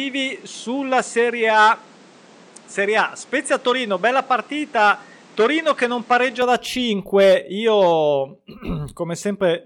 sulla Serie A. Serie A, Spezia Torino, bella partita. Torino che non pareggia da 5. Io, come sempre,